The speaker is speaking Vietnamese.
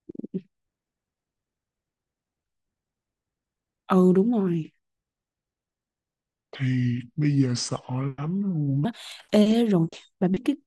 ừ đúng rồi thì bây giờ sợ lắm luôn á ê rồi bà biết cái